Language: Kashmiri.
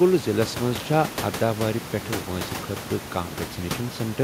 ضلعس مَنٛز چھا اردہَ وُہُر پیٚٹھؠ وٲنٛسہِ خٲطرٕ کانٛہہ ویکسِنیشن سینٹر؟